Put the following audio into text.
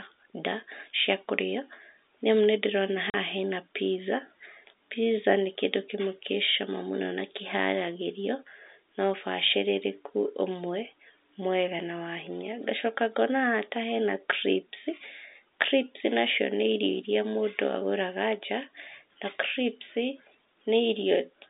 nda, cia kũrĩa. Nĩ amu nĩ ndĩrona haha hena pizza. Pizza nĩ kĩndũ kĩmwe kĩ cama mũno na kĩharagĩrio na ũbacĩrĩrĩku ũmwe mwega na wa hinya. Ngacoka ngoona haha ta hena crips, na crips nacio nĩ irio iria mũndũ agũraga nja, na crips nĩ irio